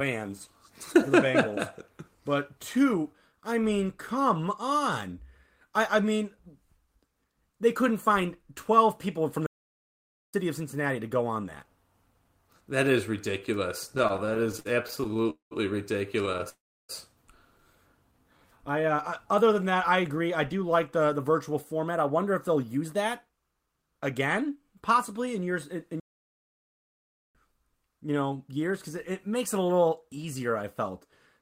fans for the Bengals, but two, I mean, come on. I, I mean, they couldn't find 12 people from the city of Cincinnati to go on that. That is ridiculous. No, that is absolutely ridiculous. I, uh, I, other than that, I agree. I do like the the virtual format. I wonder if they'll use that again, possibly in years in you know years because it, it makes it a little easier. I felt